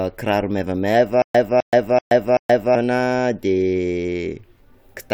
kiraro maivamaiva, maivamaivana de